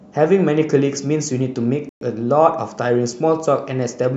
having many colleagues means you need to make a lot of tiring small talk and establish